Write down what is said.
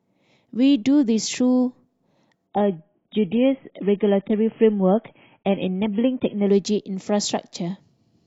we do this through a judicious regulatory framework and enabling technology infrastructure